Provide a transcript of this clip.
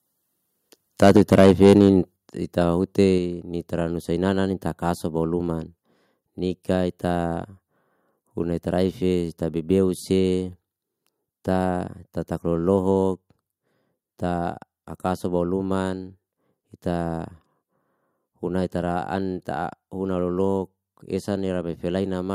Tadi tara eife enin, ita huti mitra nusaynana ni takasabo luman, nika ita hunai taraeife, ta beu- beu si, ta tatak lolohuk lohuk, ita akasoba luman, ita hunai tera'an, ta'a huna lolohuk, esa nirabe felaynama,